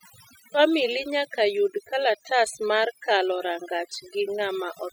famili nyaka yud kalatas mar kalo rangach gi ngama